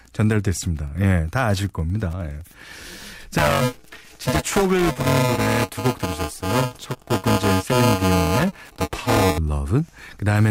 전달됐습니다. 예, 다 아실 겁니다. 예. 자, 진짜 추억을 부르는 노래 두 곡 들으셨어요. 첫 곡은 이제 셀린 디온의 The Power of Love. 그 다음에